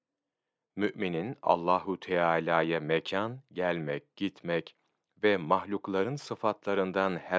Müminin Allahu Teala'ya mekan, gelmek, gitmek, ve mahlukların sıfatlarından